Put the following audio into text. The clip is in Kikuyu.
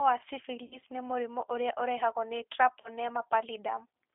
wa syphilis nĩ murimũ ũrĩa ũrehagwo ni treponema pallidum